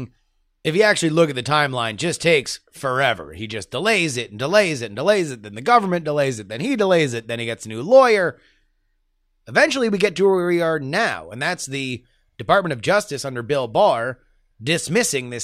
if you actually look at the timeline, just takes forever. He just delays it and delays it and delays it. Then the government delays it. Then he delays it. Then he gets a new lawyer. Eventually, we get to where we are now, and that's the Department of Justice under Bill Barr dismissing this